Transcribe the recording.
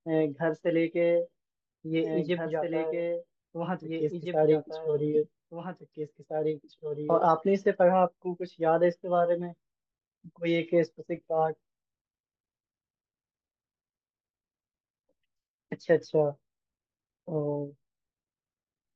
घर से लेके ये इजिप्ट जाता है वहां तक की इसकी सारी स्टोरी है और आपने इसे पढ़ा आपको कुछ याद है इसके बारे में कोई एक स्पेसिफिक पार्ट अच्छा अच्छा ओ